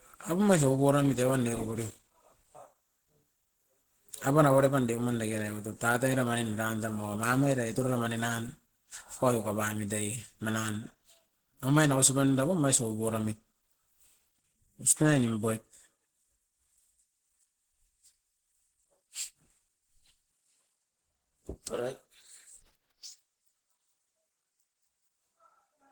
apum ais okorain itowan niokokore. Apan avere pan deuman dekerai utut tatai ravarin ran damo mamoire iturure marinan, ikoi kopanutei manan omain ausip panda pum ais okorai mit. Ostai nimpoit.